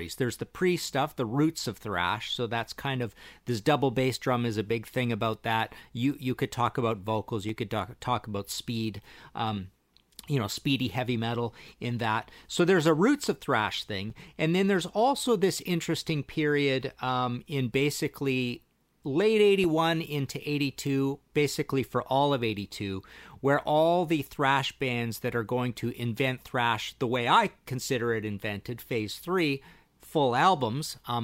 There's the pre stuff, the roots of thrash. So that's kind of this double bass drum is a big thing about that. You you could talk about vocals, you could talk, talk about speed. Um, you know, speedy heavy metal in that. So there's a roots of thrash thing, and then there's also this interesting period um, in basically late 81 into 82, basically for all of 82, where all the thrash bands that are going to invent thrash the way I consider it invented, phase three, full albums. Um,